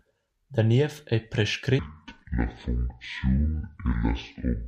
Daniev ei prescret la funcziun e las